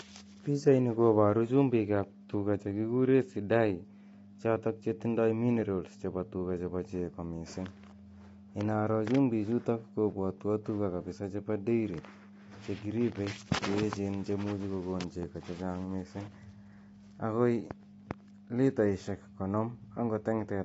Pichaini koparu chumbiik ap tuga che kikure sidai chotok che tindai minerals chepo tuga chepo chego missing'. Inaro chumbichutok kopwatwa tuga chepo dairy che kiripei che echeen che muchi kokon chego che chang' missing' agoi litaishik konom agot eng' teta